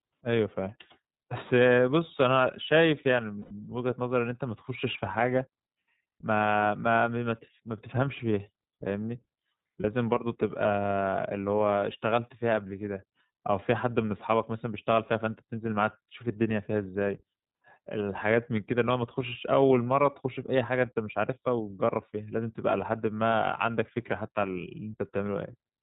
ايوه فاهم بس بص انا شايف يعني من وجهة نظري ان انت ما تخشش في حاجه ما ما ما تف- ما بتفهمش فيها فاهمني لازم برضو تبقى اللي هو اشتغلت فيها قبل كده او في حد من اصحابك مثلا بيشتغل فيها فانت تنزل معاه تشوف الدنيا فيها ازاي الحاجات من كده اللي هو ما تخشش اول مره تخش في اي حاجه انت مش عارفها وتجرب فيها لازم تبقى لحد ما عندك فكره حتى على اللي انت بتعمله ايه